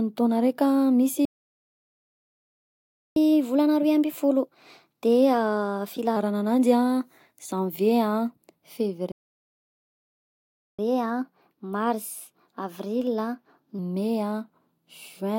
taona raika misy volana roy ambin'ny folo, filaharana ananjy a: zanvie, fevrie, mars, avrila, mey a, juin